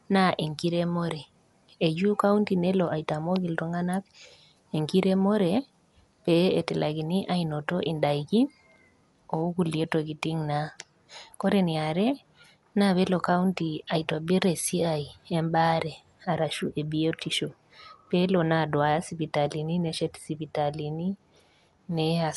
naa enkiremore, eyieu kaunti nelo aitamok iltung'anak enkiremore pee etilakini ainoto indaiki,o kulie tokitin naa. Ore ene are naa peelo kaunti aitobir esiai embaare ashu e biotisho, peelo naa aduaya isipitalini, peeshet isipitalini neas